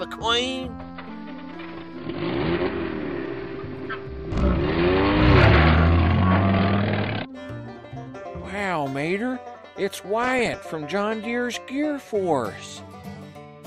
McQueen. Wow, Mater. It's Wyatt from John Deere's Gear Force.